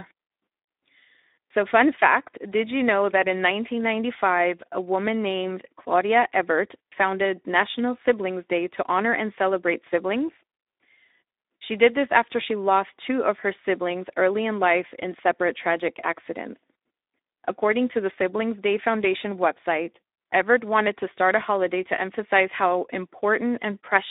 So, fun fact did you know that in 1995, a woman named Claudia Evart founded National Siblings Day to honor and celebrate siblings? She did this after she lost two of her siblings early in life in separate tragic accidents. According to the Siblings Day Foundation website, Evart wanted to start a holiday to emphasize how important and precious